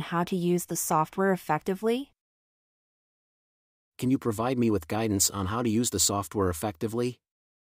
how to use the software effectively? Can you provide me with guidance on how to use the software effectively?